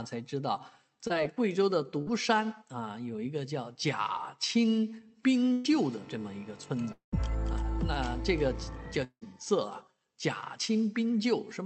才知道在贵州的独山啊，有一个叫“贾青冰臼的这么一个村子啊。那这个叫色啊，“贾青冰臼，什